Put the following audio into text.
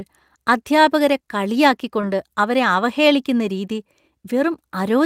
അധ്യാപകരെ കളിയാക്കിക്കൊണ്ട് അവരെ അവഹേളിക്കുന്ന രീതി വെറും